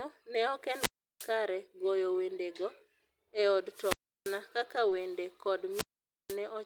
ne ok kare goyo wendego e od kaka wende kod ne